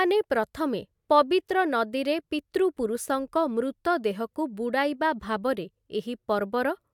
ପ୍ରଥମେ 'ପବିତ୍ର ନଦୀରେ ପିତୃପୁରୁଷଙ୍କ ମୃତଦେହକୁ ବୁଡ଼ାଇବା' ଭାବରେ ଏହି ପର୍ବର